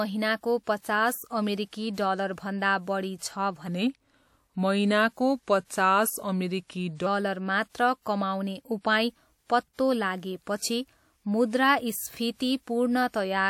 महिनाको पचास अमेरिकी डलरभन्दा बढी छ भने महिनाको पचास अमेरिकी डलर मात्र कमाउने उपाय पत्तो लागेपछि मुद्रास्फीति पूर्णतया